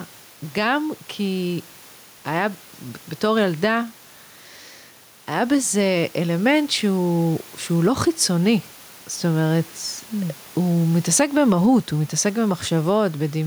גם כי היה, בתור ילדה, היה בזה אלמנט שהוא, שהוא לא חיצוני. זאת אומרת, mm. הוא מתעסק במהות, הוא מתעסק במחשבות,